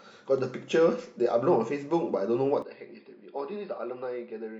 got the picture they are blow on Facebook but I don't know what the heck is they be oh this is the alumni gathering